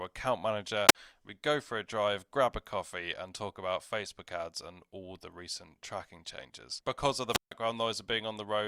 account manager. We go for a drive, grab a coffee, and talk about Facebook ads and all the recent tracking changes. Because of the background noise of being on the road,